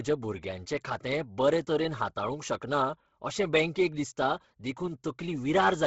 म्हज्या भुरग्याचें खातें बरे तरेन हाताळूंक शकना अशें बँकेक दिसता देखून तकली विरार